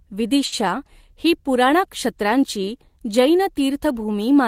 विदिशा ही पुराणाक्षत्रांची जैन तीर्थभूमी